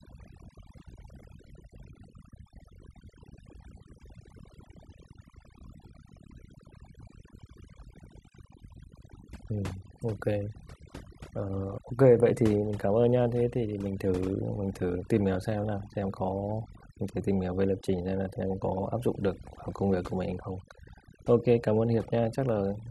Ừ, ok Ờ, ok vậy thì mình cảm ơn nha thế thì mình thử mình thử tìm hiểu xem nào xem có mình thử tìm hiểu về lập trình xem là xem có áp dụng được vào công việc của mình không ok cảm ơn Hiệp nha chắc là